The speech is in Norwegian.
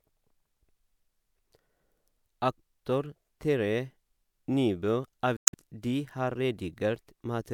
Aktor Terje Nybøe at de har redigert